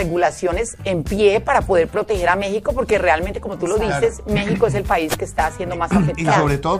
regulaciones en pie para poder proteger a México, porque realmente, como tú lo dices, México es el país que está haciendo más afectado. Y sobre todo